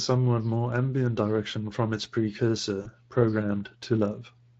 somewhat more ambient direction from its precursor, Programmed to Love.